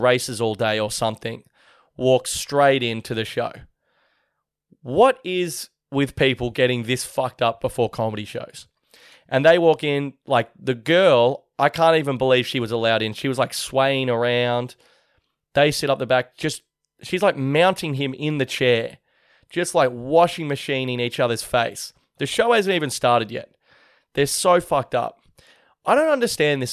races all day or something, walk straight into the show. What is with people getting this fucked up before comedy shows? And they walk in, like the girl, I can't even believe she was allowed in. She was like swaying around. They sit up the back, just, she's like mounting him in the chair just like washing machine in each other's face. The show hasn't even started yet. They're so fucked up. I don't understand this